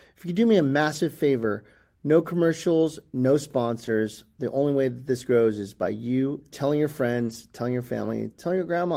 If you do me a massive favor, no commercials, no sponsors. The only way that this grows is by you telling your friends, telling your family, telling your grandma.